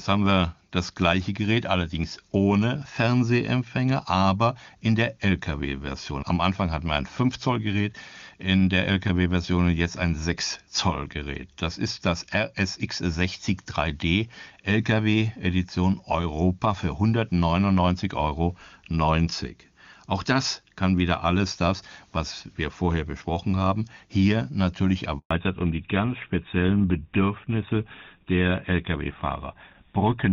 haben wir das gleiche Gerät, allerdings ohne Fernsehempfänger, aber in der LKW-Version. Am Anfang hatten wir ein 5-Zoll-Gerät, in der LKW-Version jetzt ein 6-Zoll-Gerät. Das ist das RSX60 3D LKW-Edition Europa für 199,90 Euro. Auch das kann wieder alles das, was wir vorher besprochen haben, hier natürlich erweitert um die ganz speziellen Bedürfnisse der Lkw-Fahrer. Brückenhöhen